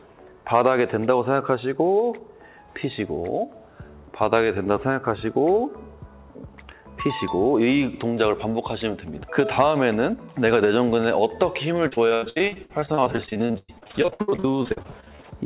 바닥에 된다고 생각하시고 피시고 바닥에 된다 생각하시고 피시고 이 동작을 반복하시면 됩니다. 그 다음에는 내가 내전근에 어떻게 힘을 줘야지 활성화될수 있는지 옆으로 누우세요.